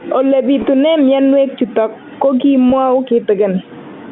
Ole pitune mionwek chutok ko kimwau kitig'�n